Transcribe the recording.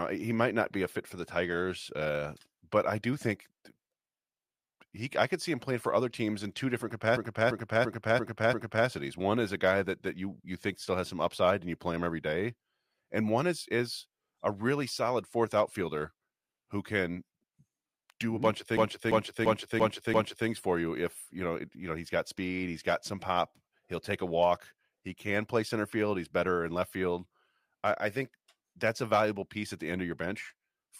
know, he might not be a fit for the Tigers, uh, but I do think he, I could see him playing for other teams in two different capacities. One is a guy that that you you think still has some upside, and you play him every day, and one is is a really solid fourth outfielder who can do a mm-hmm. bunch of things for you. If you know, it, you know, he's got speed, he's got some pop, he'll take a walk, he can play center field, he's better in left field. I, I think that's a valuable piece at the end of your bench